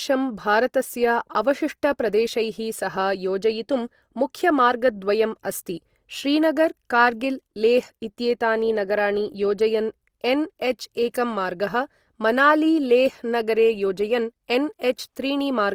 भारतस्य अवशिष्टप्रदेशैः सह योजयितुं मुख्यमार्गद्वयम् अस्ति, श्रीनगर् कार्गिल् लेह् इत्येतानि नगराणि योजयन् एन्.एच्एकं मार्गः, मनाली लेह् नगरे योजयन् एन्.एच्.त्रीणि